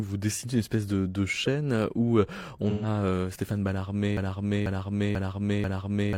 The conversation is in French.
que vous dessinez une espèce de, chaîne où on a Stéphane Mallarmé